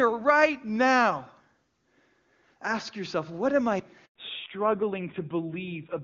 right now? Ask yourself, what am I struggling to believe